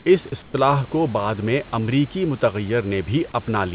اس اصطلاح کو بعد میں امریکی متغیر نے بھی اپنا